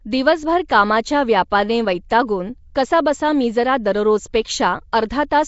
दिवसभर कामाच्या व्यापाने वैगातून कसा बसा मी जरा दररोजपेक्षा अर्धा तास